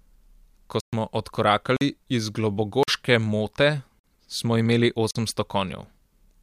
Ko smo odkorakali iz Globogoške mote, smo imeli osemsto konjev.